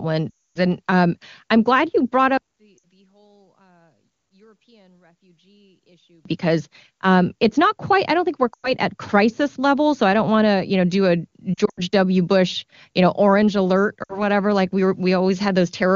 one, Susan. Um, I'm glad you brought up the the whole uh, European refugee issue because um, it's not quite. I don't think we're quite at crisis level, so I don't want to you know do a George W. Bush you know orange alert whatever. Like we were, we always had those terror